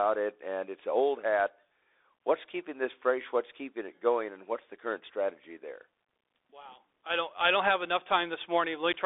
it and it's old hat. What's keeping this fresh? What's keeping it going? And what's the current strategy there? Wow. I don't, I don't have enough time this morning. Let me try